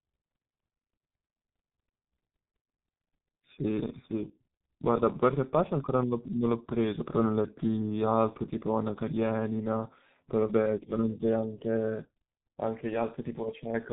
Sì, sì. Guarda, Guerra e Pace ancora non l'ho non l'ho preso, però ne ho letti altri tipo Anna Karenina, poi vabbè, chiaramente anche, anche gli altri tipo Chekhov,